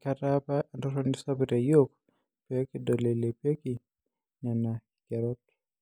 Ketaa apa entoroni sapuk teyiok peekidol eilepieki nena king'erot